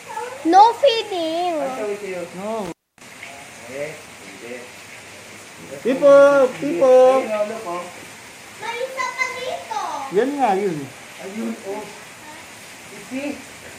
No feeding. Ay, No. Okay, hindi. Pipo, pipo. May isa pa dito. Yan nga, yun. Ayun, oh. Isi.